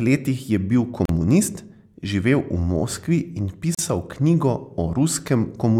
letih je bil komunist, živel v Moskvi in pisal knjigo o ruskem